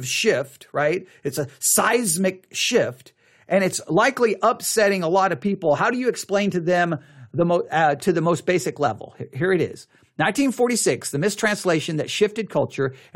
shift, right? It's a seismic shift, and it's likely upsetting a lot of people. How do you explain to them the mo- uh, to the most basic level? Here it is. 1946, the mistranslation that shifted culture